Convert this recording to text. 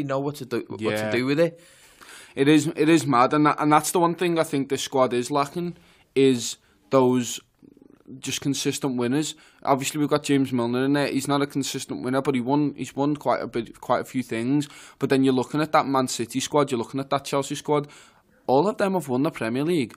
know what to do what yeah. to do with it it is it is mad and that, and that's the one thing I think the squad is lacking is those just consistent winners. Obviously, we've got James Milner in there. He's not a consistent winner, but he won. He's won quite a bit, quite a few things. But then you're looking at that Man City squad. You're looking at that Chelsea squad. All of them have won the Premier League.